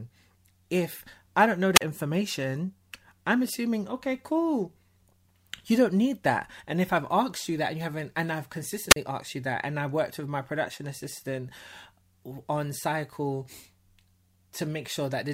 If I don't know the information, I'm assuming, okay, cool you don't need that. And if I've asked you that and you haven't, and I've consistently asked you that, and I worked with my production assistant on cycle to make sure that the